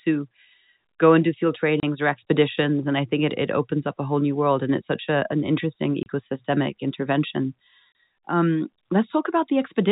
to go and do field trainings or expeditions and i think it, it opens up a whole new world and it's such a, an interesting ecosystemic intervention um, let's talk about the